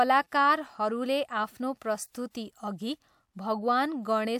कलाकारहरूले आफ्नो प्रस्तुतिअघि भगवान गणेशको